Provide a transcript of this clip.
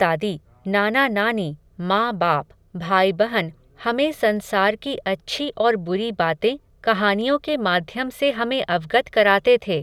दादी, नाना नानी, माँ बाप, भाई बहन हमें संसार की अच्छी और बुरी बातें कहानियों के माध्यम से हमें अवगत कराते थे.